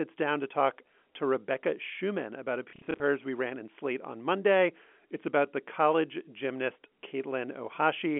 down to talk to Rebecca Schuman about a piece of hers we ran in Slate on Monday. It's about the college gymnast Katelyn Ohashi